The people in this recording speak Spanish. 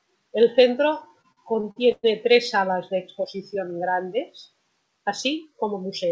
El centro contiene tres salas de exposición grandes así como museos.